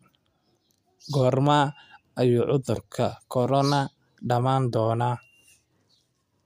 goorma ayuu cudurka corona dhammaan doonaa?